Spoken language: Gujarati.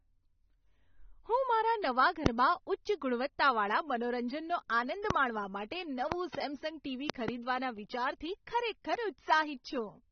હું મારા નવા ઘરમાં ઉચ્ચ ગુણવત્તાવાળા મનોરંજનનો આનંદ માણવા માટે નવું સેમસંગ ટીવી ખરીદવાના વિચારથી ખરેખર ઉત્સાહિત છું.